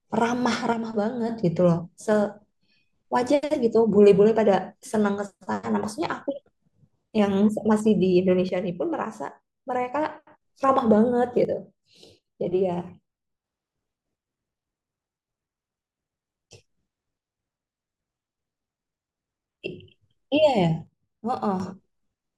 ramah-ramah banget gitu loh sewajar gitu bule-bule pada senang ke sana maksudnya aku yang masih di Indonesia ini pun merasa mereka ramah banget gitu. Jadi ya i- iya ya. Heeh.